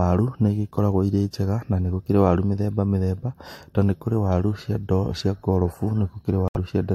Waru nĩ igĩkoragwo irĩ njega na nĩ gũkĩrĩ waru mĩthemba mĩthemba, tondũ nĩ kũrĩ waru cia ndoo, cia ngorobu, nĩ gũkĩrĩ waru cia